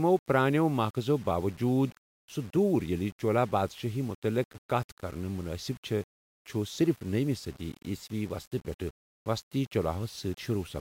یمو پرٛانٮ۪و ماخذو باوجوٗد، سہُ دور ییٚلہِ چولا پادشٲہی متعلق کتھ کرٕنہِ مُنٲسب چھےٚ، چھُ صرف نٔوِمہِ صٔدی عیٖسوی ہندِ وسطہٕ پٮ۪ٹھٕہٕ وسطی چولاہو سۭتۍ شروع